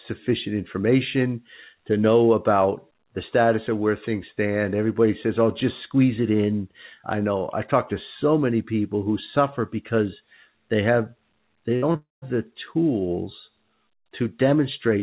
sufficient information to know about the status of where things stand. Everybody says, "I'll oh, just squeeze it in." I know I've talked to so many people who suffer because they have they don't the tools to demonstrate,